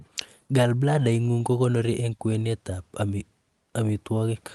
gallbladder ingung kokonori en kwenet ab amitwogik